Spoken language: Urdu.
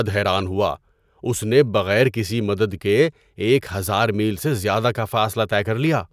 حد حیران ہوا! اس نے بغیر کسی مدد کے ایک ہزار میل سے زیادہ کا فاصلہ طے کر لیا!